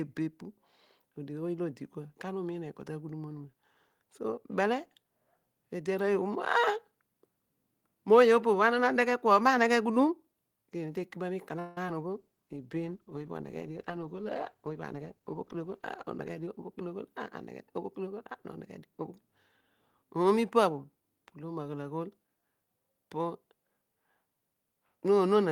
ibeebh aghandum olo ineghe dio maghandum olo ja anyan ook ingbolomanrio ann nabha anh, eedi te bho ana nadigh abu epu odigh voy sto odi umiin eko ta ghum to ta bho